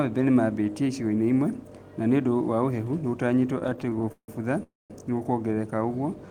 mbembe nĩmambĩtie icigo imwe na nĩũndũ wa ũhehu nĩgũtanyĩtwo atĩ gũbutha nĩgũkuongerereka ũguo